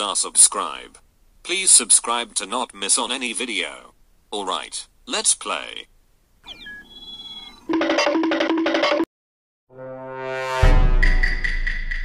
are subscribe? Please subscribe to not miss on any video. Alright, let's play.